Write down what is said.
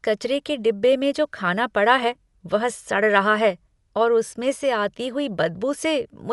कचरे के डिब्बे में जो खाना पड़ा है वह सड़ रहा है और उसमें से आती हुई बदबू से